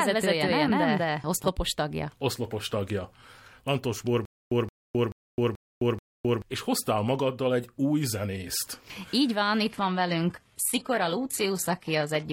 Hát vezetője nem, de oszlopos tagja. Oszlopos tagja. Lantos Borbé és hoztál magaddal egy új zenészt. Így van, itt van velünk Szikora Lúcius, aki az